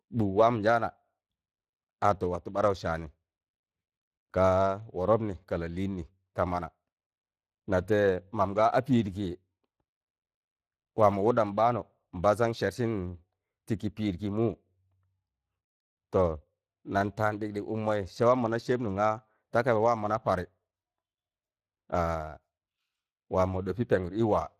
ɓugu waamjaana atu watu ɓarau saanị kaa worọpnị ka lalinn ta mana natẹị mam a pịịdkịị wamọ wuɗam ɓaanu nbasam sẹrsịn tịkị pid kị muu to nan aan ɗịgɗịg ukmọị sẹ waam mọna sẹbnu ngaa ta kaba waam mọna parị waam mọ ɗọpị pẹgur ịwaa